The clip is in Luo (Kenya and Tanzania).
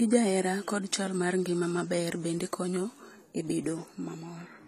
gi jahera kod chal mar ngima maber bende konyo e bedo mamor